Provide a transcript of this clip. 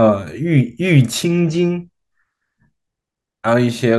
呃，玉玉清经，然后一些